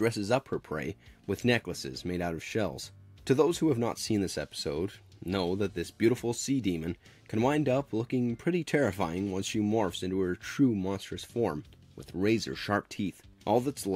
dresses up her prey with necklaces made out of shells. To those who have not seen this episode, know that this beautiful sea demon can wind up looking pretty terrifying once she morphs into her true monstrous form, with razor sharp teeth. All that's